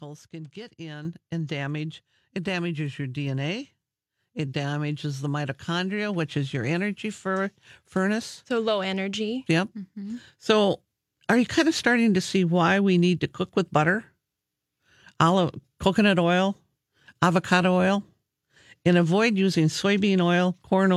can get in and damage it damages your DNA. It damages the mitochondria, which is your energy furnace. So low energy. Yep. Mm-hmm. So are you kind of starting to see why we need to cook with butter, olive, coconut oil, avocado oil, and avoid using soybean oil, corn